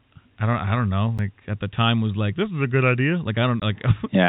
I don't I don't know. Like at the time was like, this is a good idea. Like I don't like Yeah.